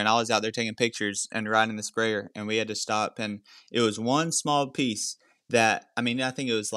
and I was out there taking pictures and riding the sprayer, and we had to stop. And it was one small piece that I mean, I think it was